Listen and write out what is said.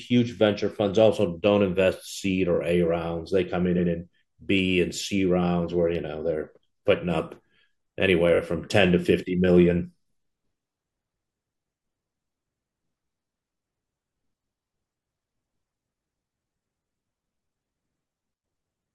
huge venture funds also don't invest seed or A rounds, they come in in B and C rounds where you know they're putting up anywhere from ten to fifty million.